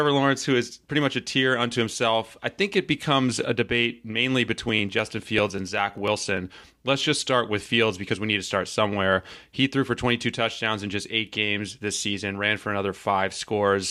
Lawrence, who is pretty much a tier unto himself, I think it becomes a debate mainly between Justin Fields and Zach Wilson. Let's just start with Fields because we need to start somewhere. He threw for 22 touchdowns in just eight games this season, ran for another five scores.